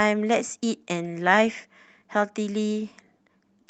let's eat and live healthily